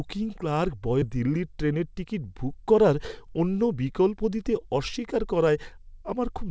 booking clerk বয়স্ক দিল্লির ট্রেনের টিকিট বুক করার অন্য বিকল্প দিতে অস্বীকার করায় আমার খুব